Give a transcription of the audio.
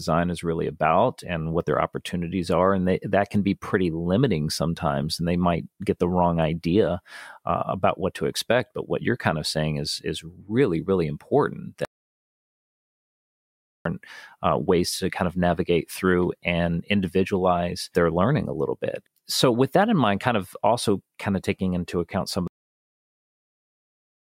design is really about and what their opportunities are and they, that can be pretty limiting sometimes and they might get the wrong idea uh, about what to expect but what you're kind of saying is is really really important that different uh, ways to kind of navigate through and individualize their learning a little bit so with that in mind kind of also kind of taking into account some of